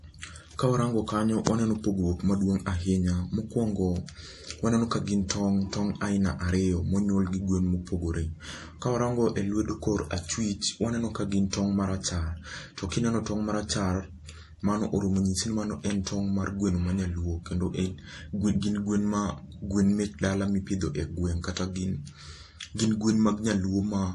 Kawarango kanyo waneno pogruok maduong' ahinya. Mokuongo waneno ka gin tong' aina ariyo ,onyuol gi gwen mopogore. Ka warango e lwedo korachwich, waneno ka gin tong' marachar, to kineno tong' marachar to mano oro mo nyisi ni en tong' mar gweno ma nyaluo., kendo gin gwen mek dala mipidho e gweng' kata gin gwen mag nyaluo